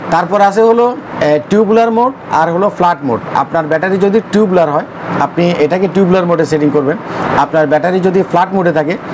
তারপর আছে হলো টিউবুলার মোড আর হলো ফ্ল্যাট মোড আপনার ব্যাটারি যদি টিউবুলার হয় আপনি এটাকে টিউবুলার মোডে সেটিং করবেন আপনার ব্যাটারি যদি ফ্ল্যাট মোডে থাকে